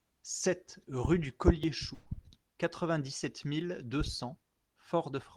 sept rue du Collier Chou, quatre-vingt-dix-sept mille deux cents Fort-de-France